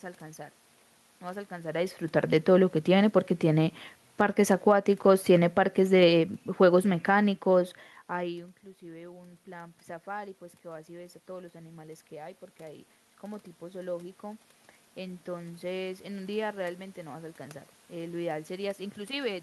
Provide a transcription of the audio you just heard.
a alcanzar. No vas a alcanzar a disfrutar de todo lo que tiene porque tiene parques acuáticos, tiene parques de juegos mecánicos, hay inclusive un plan safari, pues que vas y ves a todos los animales que hay porque hay, es como tipo zoológico. Entonces, en un día realmente no vas a alcanzar. Eh, lo ideal sería, inclusive